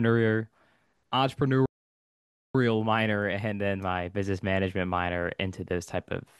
entrepreneur entrepreneurial minor and then my business management minor into those type of